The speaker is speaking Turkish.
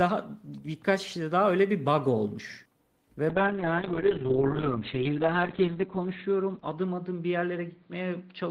daha birkaç kişi daha öyle bir bug olmuş. Ve ben yani böyle zorluyorum. Şehirde herkesle konuşuyorum. Adım adım bir yerlere gitmeye